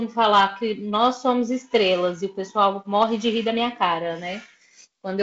falar que nós somos estrelas e o pessoal morre de rir da minha cara, né? quando